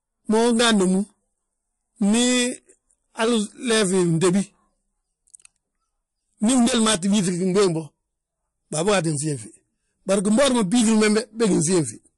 Mo unga handomu, ndi hali leefi fntébi, ndi fndéli maa tti yíŧi gimbeegi bommu, baabogaa tti siim fi. Bari gimboori ma fbiifilin bembe bege nsiim fi,